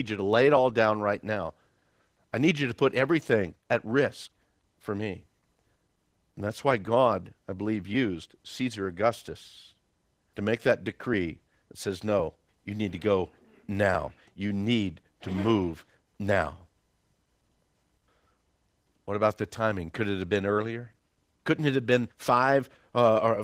you to lay it all down right now. I need you to put everything at risk for me. And that's why God, I believe, used Caesar Augustus to make that decree that says, no, you need to go now. You need to move now. What about the timing? Could it have been earlier? Couldn't it have been five uh, or